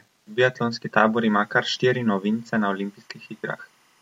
biatlonski tabor ima kar štiri novince na olimpijskih igrah.